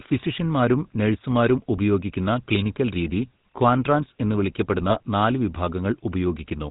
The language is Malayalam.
ഫിസിഷ്യൻമാരും നഴ്സുമാരും ഉപയോഗിക്കുന്ന ക്ലിനിക്കൽ രീതി, ക്വാഡ്രാന്റ്സ് എന്ന് വിളിക്കപ്പെടുന്ന നാല് വിഭാഗങ്ങൾ ഉപയോഗിക്കുന്നു.